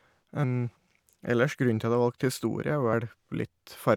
Ellers, grunnen til at jeg valgte historie, er vel litt